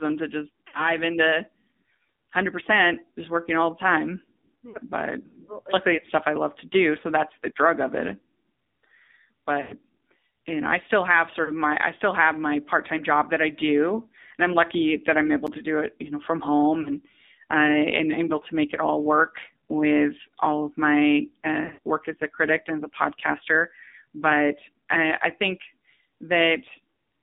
to just dive into 100%, just working all the time. Yep. But Absolutely. luckily, it's stuff I love to do. So that's the drug of it. But you know, I still have sort of my, I still have my part time job that I do, and I'm lucky that I'm able to do it, you know, from home and uh, and able to make it all work with all of my uh, work as a critic and as a podcaster. But I, I think that